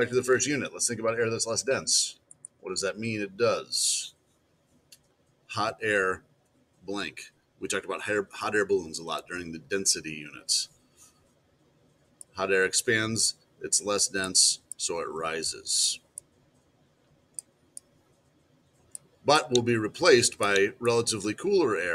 back to the first unit, let's think about air that's less dense. What does that mean it does? Hot air blank. We talked about hot air balloons a lot during the density units. Hot air expands, it's less dense, so it rises. but will be replaced by relatively cooler